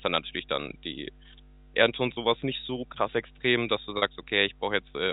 ist dann natürlich dann die Ernte und sowas nicht so krass extrem, dass du sagst, okay, ich brauche jetzt äh,